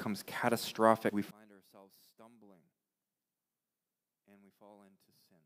becomes catastrophic. We find ourselves stumbling and we fall into sin.